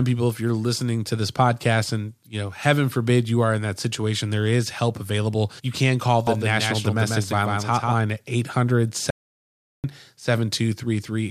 people if you're listening to this podcast and, you know, heaven forbid you are in that situation, there is help available. You can call the National Domestic Violence Hotline at 800 7233